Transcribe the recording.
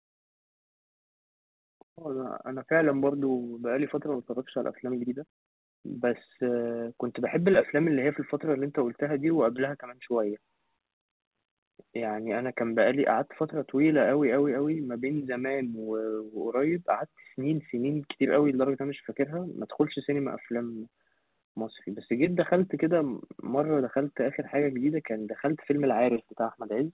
انا أنا فعلا برضو بقالي فتره ما اتفرجتش على افلام جديده بس آه، كنت بحب الافلام اللي هي في الفتره اللي انت قلتها دي وقبلها كمان شويه يعني انا كان بقالي قعدت فتره طويله قوي قوي قوي ما بين زمان و- وقريب قعدت سنين سنين كتير قوي لدرجه انا مش فاكرها ما ادخلش سينما افلام مصري بس جيت دخلت كده م- مرة دخلت آخر حاجة جديدة كان دخلت فيلم العارف بتاع أحمد عز